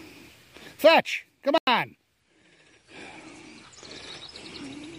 Fetch, come on.